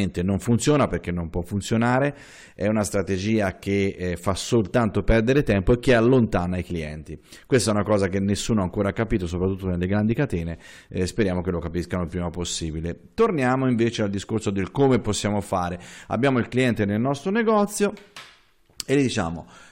non funziona perché non può funzionare, è una strategia che eh, fa soltanto perdere tempo e che allontana i clienti. Questa è una cosa che nessuno ancora ha capito, soprattutto nelle grandi catene, eh, speriamo che lo capiscano il prima possibile. Torniamo invece al discorso del come possiamo fare. Abbiamo il cliente nel nostro negozio e le diciamo,